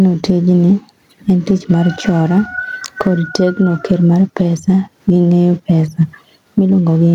tijni en tich mar chora kod tegno ken mar pesa gi ng'eyo pesa miluongogi